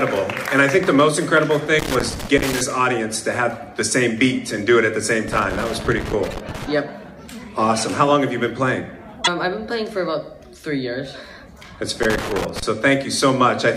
And I think the most incredible thing was getting this audience to have the same beat and do it at the same time. That was pretty cool. Yep. Awesome. How long have you been playing? Um, I've been playing for about three years. That's very cool. So thank you so much. I